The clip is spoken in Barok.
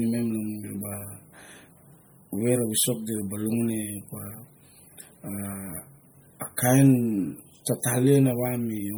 lamun mi ra ba wet ta wa wisok di ra luxune pa a kain tata lien awa mi